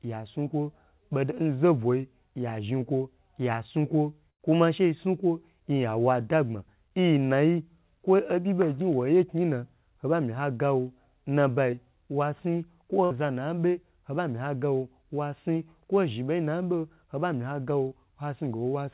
ya si kwo bo do n zobo yi, ya zhni kwo ya su kwo kwu ma she yi su kwo yawo adagbma nyi nayi kwo obyi bo gynwo ye knina ho ba mi hagawo nnabai wasi kwo ozanu na bye hoba mi hagowo wasi, nzhi beyi naboho ho bama ha gawo ha si gawo wa